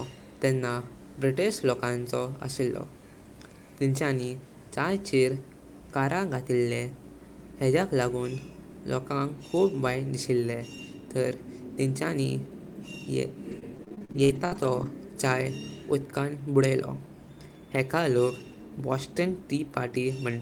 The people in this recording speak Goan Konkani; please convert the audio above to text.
तेंना ब्रिटिश लोकांचो अशिलो। तींचांणी चाय चेर कारा गाटिलो हेच लगून लोकांग खूब वैत दिसिले तार तिंचांणी येतां तो चाय उदकाङ बुडाइलो। येका लोग 'बोस्टन टी पार्टी'